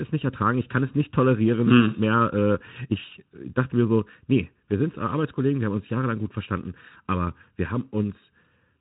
es nicht ertragen, ich kann es nicht tolerieren hm. mehr. Äh, ich, dachte mir so, nee, wir sind zwar äh, Arbeitskollegen, wir haben uns jahrelang gut verstanden, aber wir haben uns